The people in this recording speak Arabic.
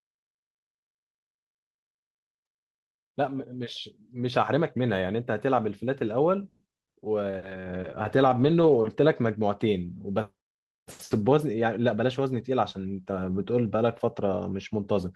لا م- مش مش هحرمك منها يعني أنت هتلعب الفلات الأول وهتلعب منه قلت لك مجموعتين بس بوزن يعني لا بلاش وزن تقيل عشان انت بتقول بقالك فترة مش منتظم